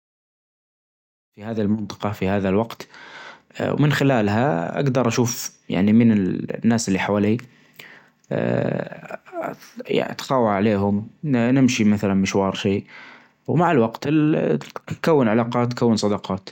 أحدد اني موجود في هذه المنطقة في هذا الوقت ومن خلالها اجدر اشوف يعني مين الناس اللي حوالي اتخاوى عليهم نمشي مثلا مشوار شيء ومع الوقت تكون علاقات تكون صداقات.